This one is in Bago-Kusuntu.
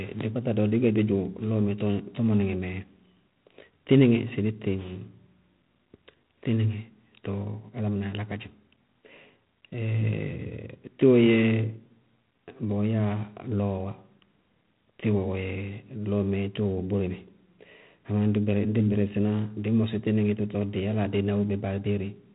dɩ kpáta dɩí lí gɛ dzʋ nɔɔmɛ tɔmɔ- tɔmɔníŋɛ mɛɛ dzɛ, tínɩŋɛ, sɩ dí tɩŋ tínɩŋɛ tɔɔ álámɩnáá yáláa ka dzɩŋ, tíwɔ yɛ bɔɔ yɛyá lɔɔɔ wá, tíwɔ yɛ lɔɔ mɛɛ tíwɔ wɛ bóre mɛ, amá ñŋ dí bɛrɛ- dí bɛrɛsɩná, dɩí mɔsí tínɩŋɛ tɔtɔ dɩɩ yálaa dɩí ná wómɛ báa abéeré.